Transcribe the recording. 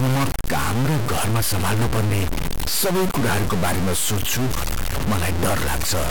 म काम र घरमा सम्हाल्नु पर्ने सबै कुराहरूको बारेमा सोच्छु मलाई डर लाग्छ।